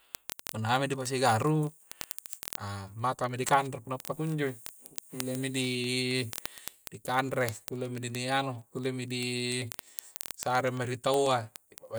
punna maengmi dipasigaru ah maka mi di kandre na pakunjoi kulle mi di di kanre kulle mi di ni anu kulle mi di saremi ri taua